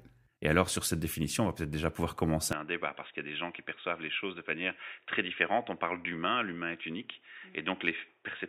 Et alors, sur cette définition, on va peut-être déjà pouvoir commencer un débat, parce qu'il y a des gens qui perçoivent les choses de manière très différente. On parle d'humain, l'humain est unique, mmh. et donc les perceptions